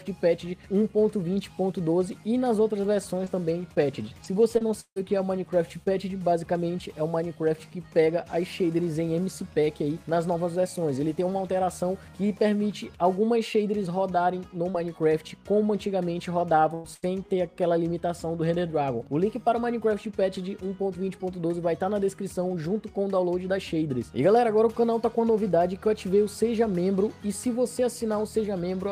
Patch 1.20.12 e nas outras versões também Patch. Se você não sabe o que é o Minecraft Patch, basicamente é o Minecraft que pega as shaders em MCPEG aí nas novas versões. Ele tem uma alteração que permite algumas shaders rodarem no Minecraft como antigamente rodavam sem ter aquela limitação do Render Dragon. O link para o Minecraft Patch de 1.20.12 vai estar tá na descrição junto com o download das shaders. E galera, agora o canal tá com a novidade que eu ativei o Seja Membro e se você assinar o Seja Membro,